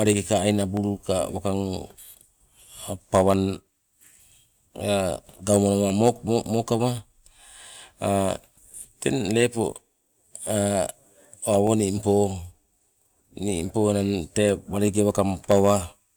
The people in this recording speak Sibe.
walengeka ainabulika wakang pawa gaumanawa mo- mokawa. teng lepo awo ningpo, ningpo tee enang walenge wakang pawa